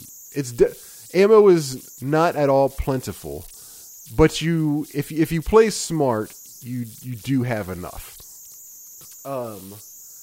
it's de- ammo is not at all plentiful, but you if if you play smart you you do have enough. Um,